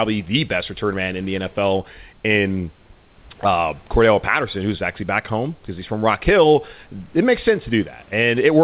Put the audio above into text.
probably the best return man in the NFL in uh, Cordarrelle Patterson, who's actually back home because he's from Rock Hill, it makes sense to do that. And it